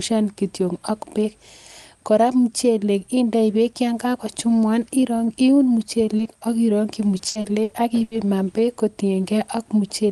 kityok ak beek. Kora, muchelek indoi beek yon kogochumukan iun muchelek ak irongi muchelek ak ipiman beek kotienge ak muchelek